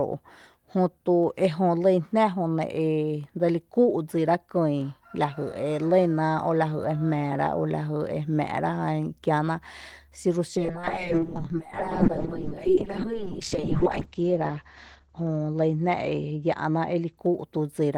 ro’ jötu ej¨lýn jná jö ne e e dseli kúú’ dsira kÿy lajy e lýna o lajy e jmⱥⱥ ra jan i kiäna xiru xena e my jmⱥⱥ ra e dse ngýn gá í’ lajyn ixen i juá’n kiéra jö lýn jná e yⱥⱥ’ ná edseli kúú’ tuu’ dsira